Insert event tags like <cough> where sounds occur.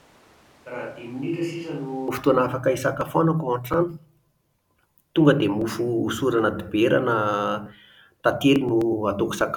Dimy minitra sisa no <hesitation> fotoana afaka hisakafoanako ao an-trano. Tonga dia mofo <hesitation> hosorana dibera na <hesitation> tantely no ataoko